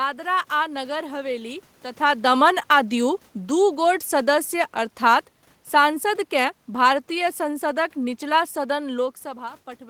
दादरा आ नगर हवेली तथा दमन आ दिउ दू गोट सदस्य अर्थात सांसद केँ भारतीय संसदक निचला सदन लोकसभा पठबैत